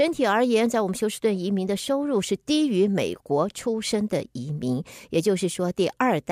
整体而言，在我们休斯顿移民的收入是低于美国出生的移民，也就是说，第二代